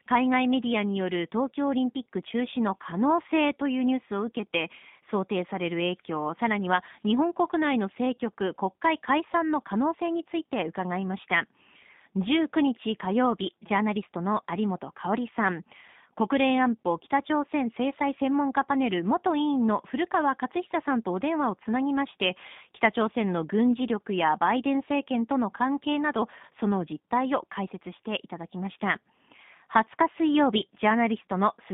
海外メディアによる東京オリンピック中止の可能性というニュースを受けて想定される影響さらには日本国内の政局国会解散の可能性について伺いました19日火曜日ジャーナリストの有本香里さん国連安保北朝鮮制裁専門家パネル元委員の古川勝久さんとお電話をつなぎまして北朝鮮の軍事力やバイデン政権との関係などその実態を解説していただきました。20日水曜日、ジャーナリストの